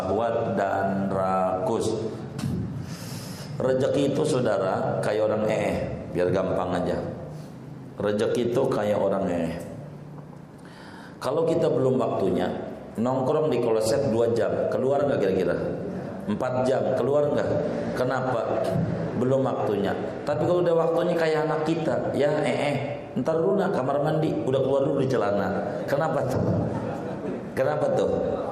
syahwat dan rakus rezeki itu saudara kayak orang eh biar gampang aja rezeki itu kayak orang eh kalau kita belum waktunya nongkrong di kloset 2 jam keluar nggak kira-kira empat jam keluar enggak kenapa belum waktunya tapi kalau udah waktunya kayak anak kita ya eh eh ntar dulu nak kamar mandi udah keluar dulu di celana kenapa tuh kenapa tuh